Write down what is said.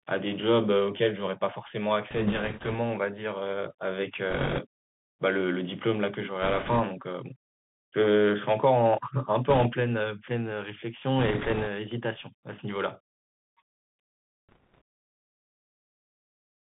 à des jobs euh, auxquels j'aurais pas forcément accès directement, on va dire, euh, avec euh, bah, le, le diplôme là que j'aurai à la fin. Donc, euh, bon, je, je suis encore en- un peu en pleine, euh, pleine réflexion et pleine euh, hésitation à ce niveau-là.